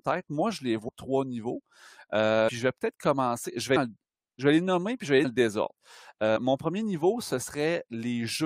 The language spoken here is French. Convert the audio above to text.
tête. Moi, je les vois trois niveaux. Euh, puis je vais peut-être commencer. Je vais dans le, je vais les nommer puis je vais aller le désordre. Euh, mon premier niveau, ce serait les jeux